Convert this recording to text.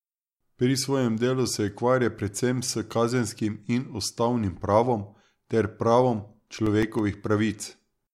Pri svojem delu se ukvarja predvsem s kazenskim in ustavnim pravom ter pravom človekovih pravic.